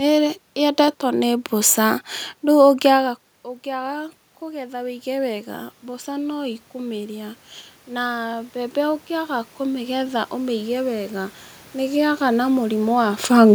nĩ yendetwo nĩ mbũca. Rĩu ũngĩaga kũgetha ũige wega mbũca no ikũmĩrĩa, na mbembe ũngĩaga kũmĩgetha ũmĩige wega nĩ ĩgĩaga na mũrimũ wa fungal.